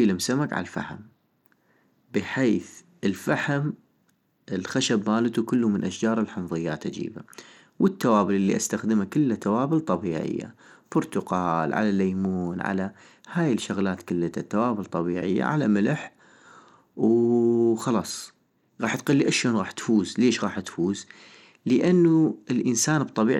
سمك عالفحم - بحيث الفحم الخشب مالو كلو من اشجار الحمضيات اجيبا، والتوابل الي استخدما كلا توابل طبيعية، برتقال على ليمون على ، هاي الشغلات كلتا توابل طبيعية على ملح ، ووو خلص، غاح تقلي اشون غاح تفوز ؟ ليش غاح تفوز؟ - لانو الانسان بطبيعة